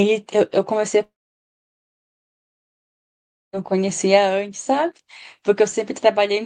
Ele, eu, eu comecei a não conhecia antes, sabe? Porque eu sempre trabalhei